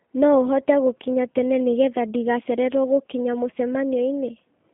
no ũhote gũkinya tene nĩgetha ndigacererwo gũkinya mũcemanio-inĩ